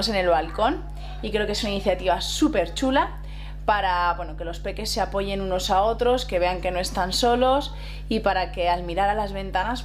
en el balcón y creo que es una iniciativa súper chula para bueno, que los peques se apoyen unos a otros, que vean que no están solos y para que al mirar a las ventanas